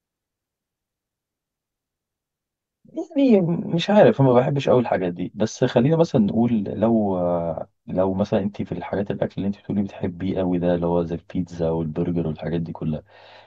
يعني مش عارف انا ما بحبش قوي الحاجات دي بس خلينا مثلا نقول لو لو مثلا انت في الحاجات الاكل اللي انت بتقولي بتحبيه قوي ده اللي هو زي البيتزا والبرجر والحاجات دي كلها